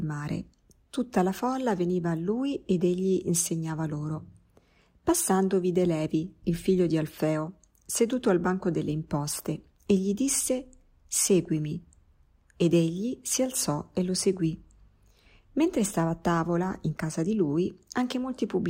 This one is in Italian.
mare. Tutta la folla veniva a lui ed egli insegnava loro. Passando vide Levi, il figlio di Alfeo, seduto al banco delle imposte, e gli disse Seguimi. Ed egli si alzò e lo seguì. Mentre stava a tavola, in casa di lui, anche molti